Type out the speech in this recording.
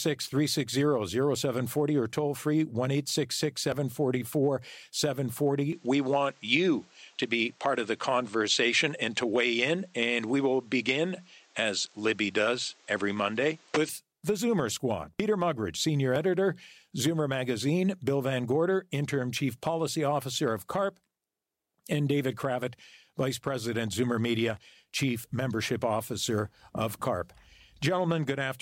360 0740 or toll free 1 744 740. We want you to be part of the conversation and to weigh in. And we will begin, as Libby does every Monday, with the Zoomer Squad. Peter Muggeridge, Senior Editor, Zoomer Magazine, Bill Van Gorder, Interim Chief Policy Officer of CARP, and David Cravit, Vice President, Zoomer Media, Chief Membership Officer of CARP. Gentlemen, good